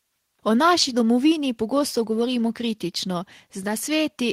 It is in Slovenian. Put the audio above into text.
O naši domovini pogosto govorimo kritično, z nasveti,